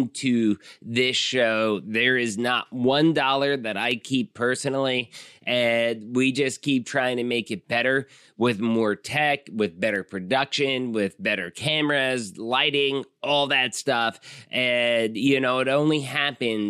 into this show. There is not one dollar that I keep personally, and we just keep trying to make it better with more tech, with better production, with better cameras, lighting, all that stuff. And, you know, it only happens